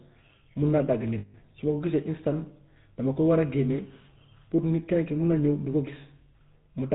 mun naa dagg nit, su ma ko gisee instant dama koo war a génnee pour ni keneen ki mun na ñëw du ko gis mu dagg